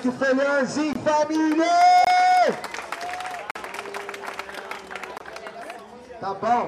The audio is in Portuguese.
que foi Leãozinho, família! Tá bom?